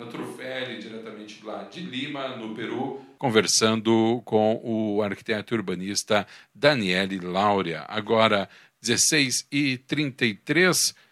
Truffelli, diretamente lá de Lima, no Peru, conversando com o arquiteto urbanista Daniele Laurea. Agora, 16 e 33 minutos